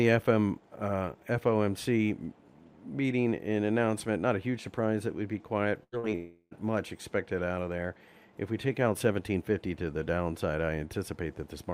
FM, uh, FOMC meeting and announcement. Not a huge surprise that we'd be quiet. Really much expected out of there. If we take out 1750 to the downside, I anticipate that this